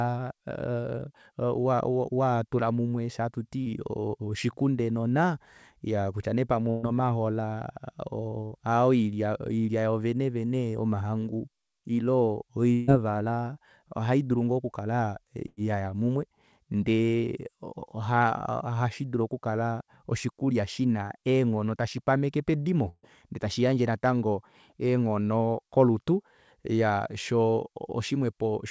waatula mumwe fyee hatuti oshikunde nona iyaa kutya nee pamwe onomahola oo oilya yoovene yomahangu ile oilyavala ohaidulu ngoo okukala yaya mumwe ndee ohashidulu okukala oshikulya shina eenghono tashipameke pedimo ndee tashiyandje natango eenghono kolutu iya oshimwepo